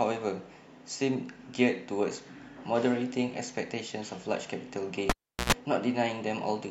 however seem geared towards moderating expectations of large capital gains not denying them